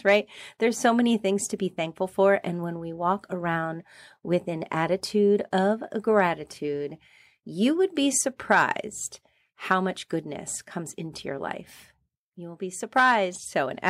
right? There's so many things to be thankful for. And when we walk around with an attitude of gratitude, you would be surprised how much goodness comes into your life. You will be surprised. So, an